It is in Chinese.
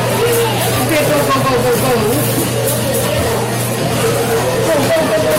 Okay, go, go, go, go, go.